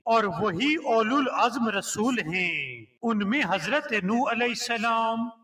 और वही ओलुल अजम रसूल हैं उनमें हजरत नू अलैहिस्सलाम